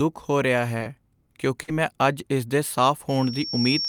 ਦੁੱਖ ਹੋ ਰਿਹਾ ਹੈ ਕਿਉਂਕਿ ਮੈਂ ਅੱਜ ਇਸ ਦੇ ਸਾਫ਼ ਹੋਣ ਦੀ ਉਮੀਦ ਕਰ ਰਿਹਾ